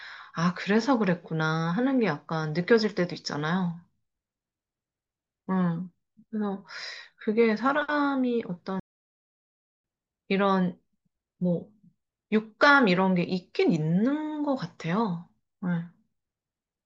아, 그래서 그랬구나 하는 게 약간 느껴질 때도 있잖아요. 음. 그래서 그게 사람이 어떤 이런 뭐, 육감 이런 게 있긴 있는 것 같아요. 네.